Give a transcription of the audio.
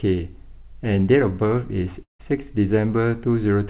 K and date of birth is six December two zero